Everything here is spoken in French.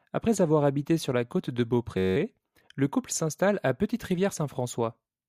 Après avoir habité sur la Côte-de-Beaupré, le couple s'installe à Petite-Rivière-Saint-François.